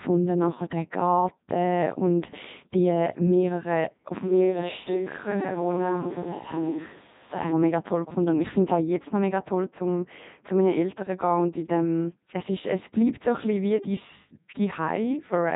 gefunden, nachher den Garten und die mehrere, auf mehreren Stücken wohnen und so. Das habe ich das haben wir mega toll gefunden. Und ich finde es auch jetzt noch mega toll, zum, zu meinen Eltern zu gehen und in dem, es, ist, es bleibt so ein bisschen wie dies, die Hai